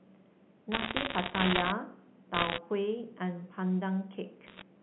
Nasi Pattaya Tau Huay and Pandan Cake